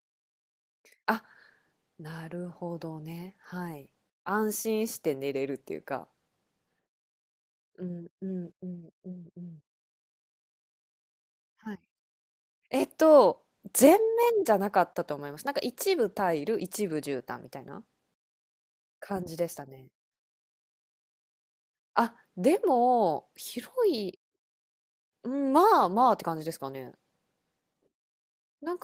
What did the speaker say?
あ、なるほどね。はい。安心して寝れるっていうか。うんうんうんうんうん。はい。えっと、全面じゃなかったと思います。なんか一部タイル、一部絨毯みたいな感じでしたね。あ、でも、広い、うん、まあまあって感じですかね。なん